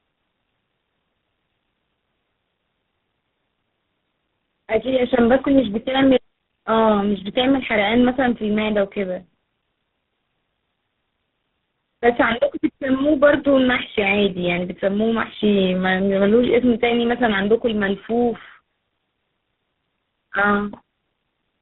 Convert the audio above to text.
اكيد عشان بس مش بتعمل اه مش بتعمل حرقان مثلا في المعده وكده بس عندكم بتسموه برضو المحشي عادي يعني بتسموه محشي ما- ملوش اسم تاني مثلا عندكم الملفوف اه